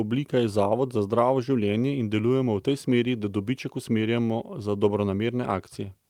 oblika je Zavod za zdravo življenje in delujemo v tej smeri, da dobiček usmerjamo za dobronamerne akcije.